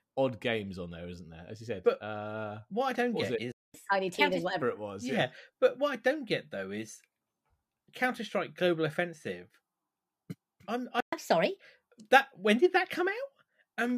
odd games on there, isn't there? As you said. But uh, what I don't what get is Tiny Counter- Tina's, whatever it was. Yeah, yeah, but what I don't get though is Counter Strike Global Offensive. I'm I'm sorry that when did that come out? Um,